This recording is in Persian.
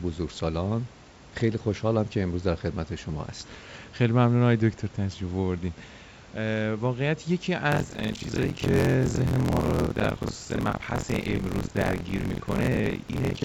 بزرگسالان خیلی خوشحالم که امروز در خدمت شما هست خیلی ممنون های دکتر تشریف وردین واقعیت یکی از چیزهایی که ذهن ما رو در خصوص مبحث امروز درگیر میکنه اینه